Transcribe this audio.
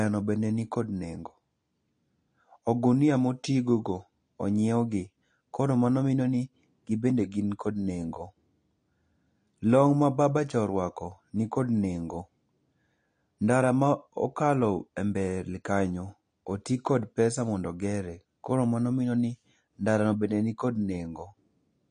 tayano bende nikod nengo. Ogunia moti gogo onyiewgi, koro mano minoni gibende gin kod nengo. Long ma babacha orwako nikod nengo. Ndara ma okalo e mbele kanyo, oti kod pesa mondo ogere. Koro mano mino ni ndara no bende nikod nengo.